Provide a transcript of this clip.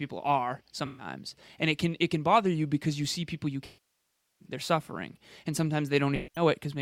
people are sometimes. And it can it can bother you because you see people you they're suffering, and sometimes they don't know it because